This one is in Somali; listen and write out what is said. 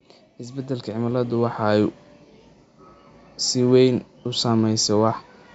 Isbeddelka cimiladu waxay si weyn u saamaysaa